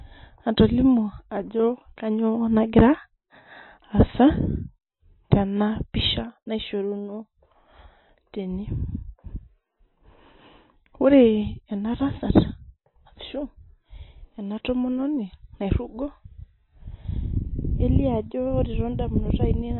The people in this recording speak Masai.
atolimu ajo kanyioo nagira, aasa tenapisha naishoruno tene. Ore enatasat ashu ena tomononi nairrugo, elio ajo ore todamunot ainei